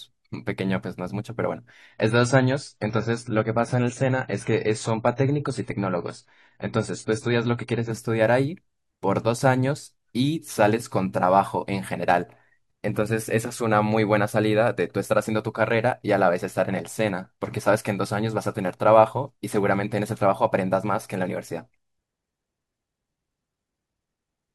pequeño pues no es mucho, pero bueno, es de dos años, entonces lo que pasa en el SENA es que es- son para técnicos y tecnólogos. Entonces tú estudias lo que quieres estudiar ahí por dos años y sales con trabajo en general. Entonces esa es una muy buena salida de tú estar haciendo tu carrera y a la vez estar en el SENA, porque sabes que en dos años vas a tener trabajo y seguramente en ese trabajo aprendas más que en la universidad.